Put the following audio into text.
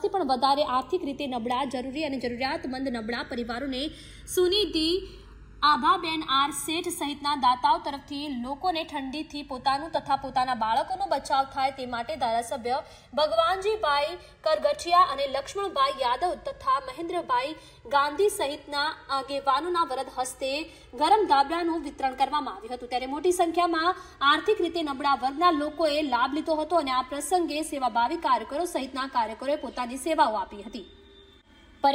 પણ વધારે આર્થિક રીતે નબળા જરૂરી અને જરૂરિયાતમંદ નબળા પરિવારોને સુનિધિ આભાબેન આર શેઠ સહિતના દાતાઓ તરફથી લોકોને ઠંડીથી પોતાનું તથા પોતાના બાળકોનો બચાવ થાય તે માટે ધારાસભ્ય ભગવાનજીભાઈ કરગઠિયા અને લક્ષ્મણભાઈ યાદવ તથા મહેન્દ્રભાઈ ગાંધી સહિતના આગેવાનોના વરદ હસ્તે ગરમ ધાબળાનું વિતરણ કરવામાં આવ્યું હતું ત્યારે મોટી સંખ્યામાં આર્થિક રીતે નબળા વર્ગના લોકોએ લાભ લીધો હતો અને આ પ્રસંગે સેવાભાવી કાર્યકરો સહિતના કાર્યકરોએ પોતાની સેવાઓ આપી હતી